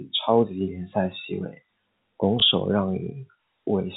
超级联赛席位拱手让予韦